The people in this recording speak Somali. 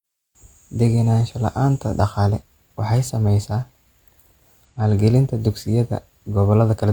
Degenaansho la'aanta dhaqaale waxay saamaysaa maalgelinta dugsiyada gobollada kala